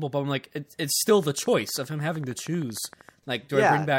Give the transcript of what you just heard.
but I'm like, it's, it's still the choice of him having to choose. Like, do yeah, I bring back